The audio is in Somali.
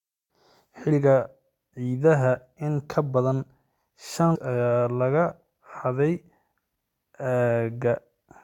Xilligii ciidaha, in ka badan shan ayaa laga xaday aagga.